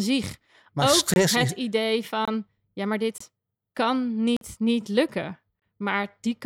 zich. Maar ook het idee van ja, maar dit kan niet niet lukken. Maar die